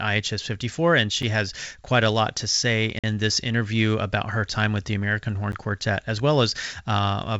IHS 54, and she has quite a lot to say in this interview about her time with the American Horn Quartet, as well as a